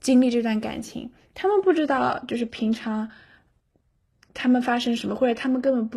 经历这段感情，他们不知道就是平常他们发生什么，或者他们根本不